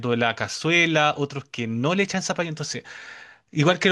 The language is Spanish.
la cazuela, otros que no le echan zapallo. Entonces, igual que lo